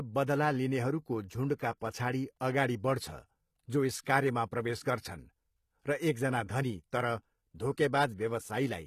बदला लिनेहरूको झुन्डका पछाडि अगाडि बढ्छ जो यस कार्यमा प्रवेश गर्छन्, र एकजना धनी तर धोकेबाज व्यवसायीलाई